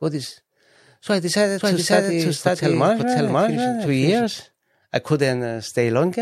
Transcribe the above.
What is? So I decided to study hotel management. I finished in two years. I couldn't uh, stay longer.